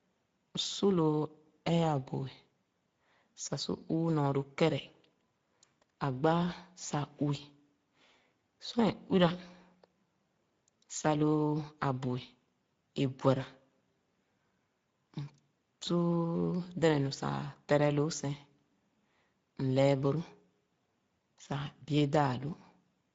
m’su lōō ee abu’e wu nɔɔ lo kɛrɛ āā sah uwi. Sor é uwira, sah lōō abúe é buera, m’su dɛnɛ nu sah lēre loo sēn, m’lɛɛ boro sah bie daa-lu.